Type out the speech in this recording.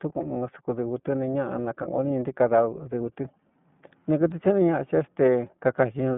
túkun uun suku dɨvɨ tɨ ne ñaꞌa nakaꞌan ko néñɨ nté ka dadɨvɨ tɨ ne kɨtɨ tsé nɨ ñaꞌa si é ste kakaxiñu